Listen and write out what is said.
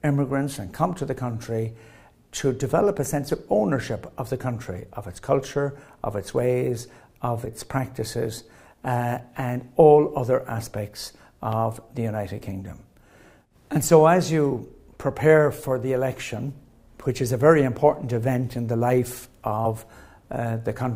immigrants and come to the country to develop a sense of ownership of the country, of its culture, of its ways, of its practices, uh, and all other aspects of the United Kingdom. And so, as you prepare for the election, which is a very important event in the life of uh, the